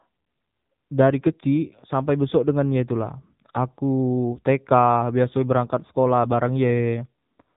dari kecik sampai besok dengan ye tula aku tk biasoe berangkat sekolah bareng ye